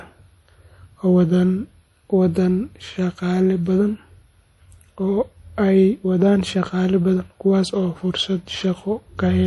wadaan shaqaale badan, kuwaas oo fursado shaqo ka